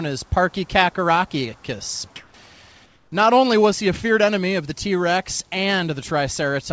as Parkikakarachicus? Not only was he a feared enemy of the T Rex and the Triceratops,